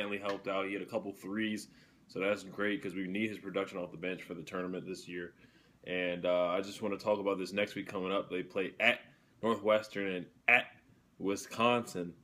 Brantley helped out. He had a couple threes, so that's great because we need his production off the bench for the tournament this year. And uh, I just want to talk about this next week coming up. They play at Northwestern and at Wisconsin.